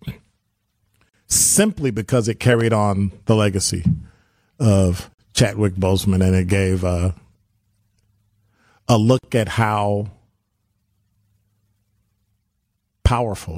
simply because it carried on the legacy of Chadwick Boseman and it gave a look at how powerful